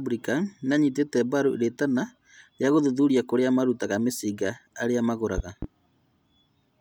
Republican nĩanyitĩte mbaru rĩtana na gũthuthuria kũrĩa marutaga mĩcinga arĩa magũraga